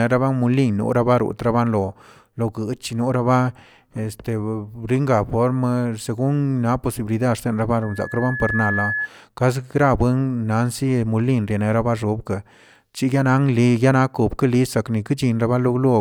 raban molino roba baranlo loguch noraba este bringa form según nap posibilidad baron prasebakwna por na kasgrabuen nan sie molinkə guera baxokeꞌ hciganan liliba kobkeꞌ yisakchingui rabanaꞌ wlogue